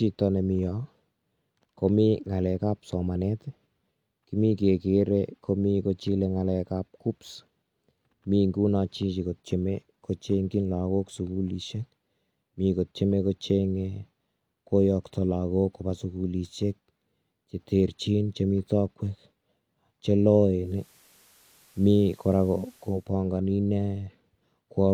chito nemiyo komi ngalekab somanet kimi kegere komi kochile ngalekab kuccps mi nguno chichi kotyeme kochengchi lagok sugulisiek mi kotyeme kochengji koyokto lagok koba sugulisiek cheterchin chemi taakwek cheloen[i] mi kora kopangani ine